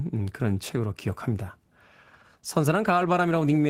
음, 그런 책으로 기억합니다. 선선한 가을바람이라고 닉네임